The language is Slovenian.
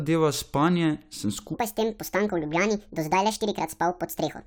zadeva spanje, sem skupaj s tem postankom v Ljubljani do zdaj le štirikrat spal pod streho.